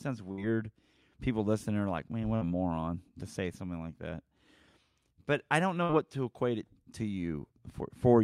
sounds weird. People listening are like, man, what a moron to say something like that. But I don't know what to equate it to you for for